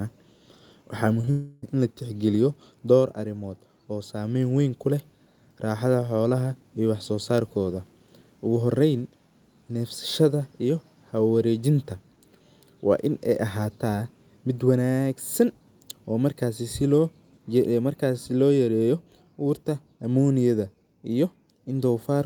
Waxa muhim ini latix galiyo oo sameyn weyn kuleh you raxada xolaha iyo wax sosarkada igu Horeyn xolaha nefsashada iyo hawo warejinta waa inay ahata mid wanagsan oo markasi sii loo yareyo aburta ammoniyada amah iyo in dofarku